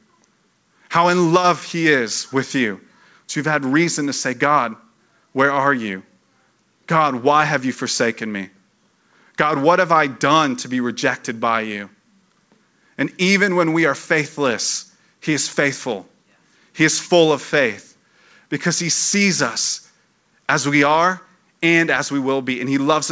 how in love He is with you. So you've had reason to say, God, where are you? God, why have you forsaken me? God, what have I done to be rejected by you? And even when we are faithless, He is faithful. He is full of faith because He sees us as we are and as we will be. And He loves